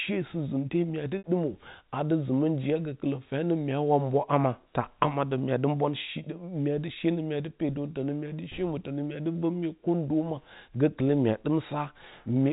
she sɨzɨmte mya dɨ ɗɨmǝ a dɨ zɨmǝ njiya gǝkɨlǝ fyanǝn myaawa mbwa ama taa, taa ama dǝ mya dɨ mbwanshe, mya dɨ pedǝrǝn tǝnǝ mya shemǝ tǝnǝ mya dɨ vǝ myee ko ndo ma gǝkɨlǝ mya ɗɨm sa mye